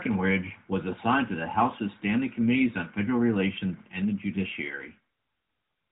Breckinridge was assigned to the House's standing committees on Federal Relations and the Judiciary.